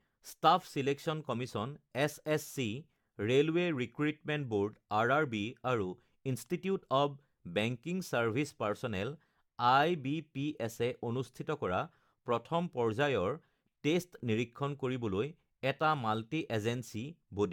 staff selection commission SSC, railway recruitment board RRB আৰু institute of banking service personnel IBPS এ অনুষ্ঠিত কৰা প্ৰথম পৰ্যায়ৰ টেষ্ট নিৰীক্ষণ কৰিবলৈ এটা মাল্টি এজেঞ্চী